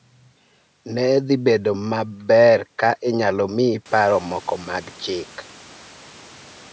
Ne dhi bedo maber ka anyalo miyi paro moko mag chik